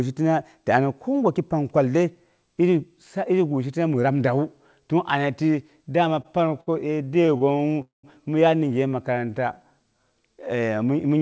tula ti ana kogwali pangkwal dəi iri guisigu mi rabdawu dama pang a tiye daygoomu, mi yaat nimge makaranta. mi